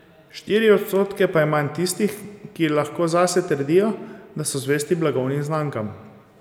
Štiri odstotke pa je manj tistih, ki lahko zase trdijo, da so zvesti blagovnim znamkam.